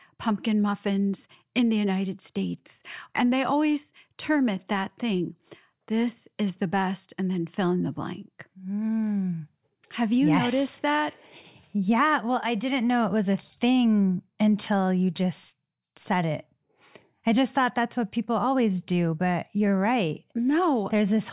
pumpkin muffins in the United States. And they always term it that thing. This is the best, and then fill in the blank. Mm. Have you yes. noticed that? Yeah. Well, I didn't know it was a thing until you just said it. I just thought that's what people always do, but you're right. No. There's this